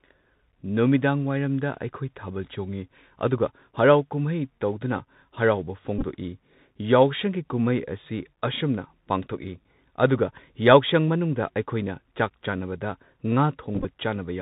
ꯅꯨꯃꯤꯗꯥꯡ ꯋꯥꯏꯔꯝꯗ ꯑꯩꯈꯣꯏ ꯊꯥꯕꯜ ꯆꯣꯡꯉꯤ ꯑꯗꯨꯒ ꯍꯔꯥꯎ ꯀꯨꯝꯍꯩ ꯇꯧꯗꯨꯅ ꯍꯔꯥꯎꯕ ꯐꯣꯡꯗꯣꯛꯏ꯫ ꯌꯥꯎꯁꯪꯒꯤ ꯀꯨꯝꯍꯩ ꯑꯁꯤ ꯑꯁꯨꯝꯅ ꯄꯥꯡꯊꯣꯛꯏ꯫ ꯑꯗꯨꯒ ꯌꯥꯎꯁꯪ ꯃꯅꯨꯡꯗ ꯑꯩꯈꯣꯏꯅ ꯆꯥꯛ ꯆꯥꯅꯕꯗ ꯉꯥ ꯊꯣꯡꯕ ꯆꯥꯅꯕ